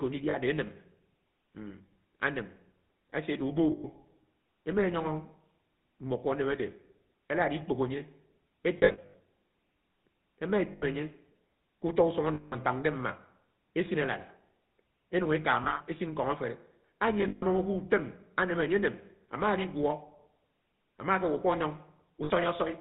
ndidia áném, asedé ubóbobó emaenyọ́ngọ nmáko áném adé ela elikpọ́k anye etem enia etem anye ke utọ usúng anúng ntándé mma esiń àlán enúng ekáma esiń ñkong aféle ányié náñga anúng awu utém aném ánye aném, ámá aligwo, ámá akwụkwọ anyong usoiqusd